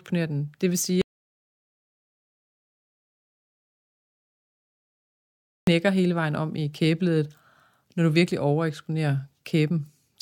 den. Det vil sige, knækker hele vejen om i kæbeledet, når du virkelig overeksponerer kæben.